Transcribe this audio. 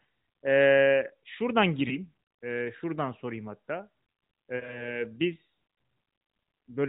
eee, şuradan gireyim, eee, şuradan sorayım hatta. Eee, biz böyle